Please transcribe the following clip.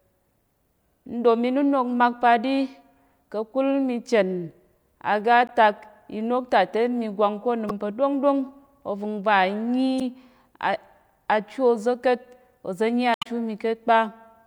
n ɗom inənok mak pa̱ ɗi, ka̱kul mi chen aga tak inok ta te mi gwang ko onəm pa̱ ɗwóngɗwóng ovəng va n nyi a achu oza̱ ka̱t, oza̱ nyi achu mi ka̱t kpa,